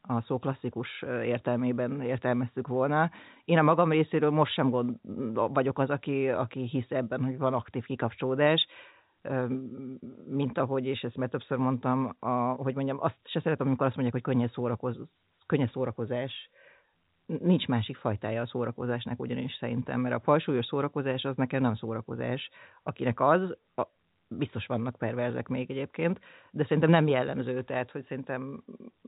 a szó klasszikus értelmében értelmeztük volna. Én a magam részéről most sem gond, vagyok az, aki, aki hisz ebben, hogy van aktív kikapcsolódás, mint ahogy, és ezt már többször mondtam, a, hogy mondjam, azt se szeretem, amikor azt mondják, hogy könnyes szórakoz, könnyed szórakozás, nincs másik fajtája a szórakozásnak ugyanis szerintem, mert a falsúlyos szórakozás az nekem nem szórakozás. Akinek az, a, biztos vannak perverzek még egyébként, de szerintem nem jellemző, tehát hogy szerintem